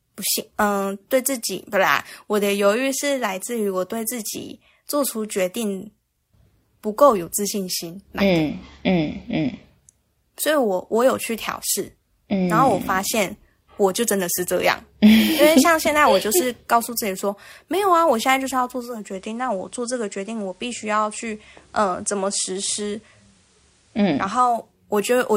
不信，嗯，对自己不啦，我的犹豫是来自于我对自己做出决定。不够有自信心买的，嗯嗯嗯，所以，我我有去调试，嗯，然后我发现我就真的是这样，因为像现在我就 是告诉自己说，没有啊，我现在就是要做这个决定，那我做这个决定，我必须要去，嗯，怎么实施，嗯，然后我就我